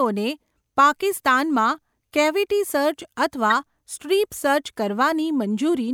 પાકિસ્તાનમાં cavity search અથવા strip search કરવાની મંજૂરી